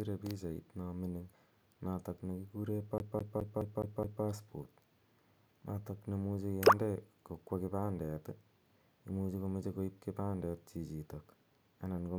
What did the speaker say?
pichait na mining' notok ne kikire passport notok ne imuchi kinde kowa kipandet. Imuchi ko mache koip kipandet chchitok anan ko